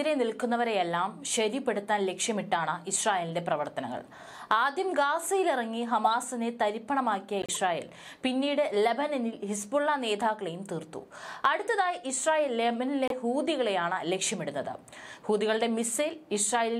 നിൽക്കുന്നവരെയെല്ലാം ശരിപ്പെടുത്താൻ ലക്ഷ്യമിട്ടാണ് ഇസ്രായേലിന്റെ പ്രവർത്തനങ്ങൾ ആദ്യം ഗാസയിലിറങ്ങി ഹമാസിനെ തരിപ്പണമാക്കിയ ഇസ്രായേൽ പിന്നീട് ലെബനനിൽ ഹിസ്ബുള്ള നേതാക്കളെയും തീർത്തു അടുത്തതായി ഇസ്രായേൽ ലെബനിലെ ഹൂതികളെയാണ് ലക്ഷ്യമിടുന്നത് ഹൂതികളുടെ മിസൈൽ ഇസ്രായേലിൽ